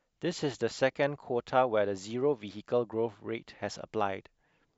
this is the second quarter where the zero vehicle growth rate has applied